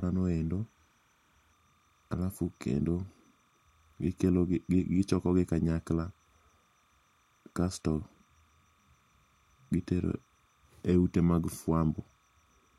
endo alafu kendo gichokogi kanyakla kasto gitero e ute mag fwambo.